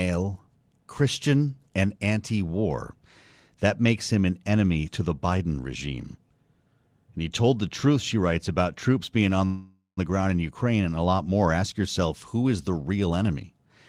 male, Christian, and anti war. That makes him an enemy to the Biden regime. And he told the truth, she writes, about troops being on the ground in Ukraine and a lot more. Ask yourself who is the real enemy?